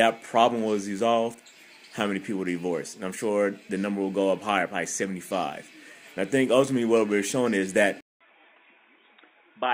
that problem was resolved, how many people divorced? And I'm sure the number will go up higher, probably 75. And I think ultimately what we're showing is that by